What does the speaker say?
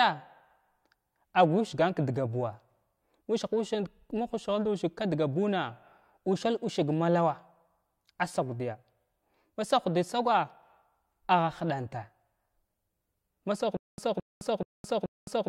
agha wasgan ka daga ɓuwa ushə sig ma wusgant wusg la daga buuna ustant usig marawa asukdəya ma suk dəy sugwa agha həɗanta ma suhdəy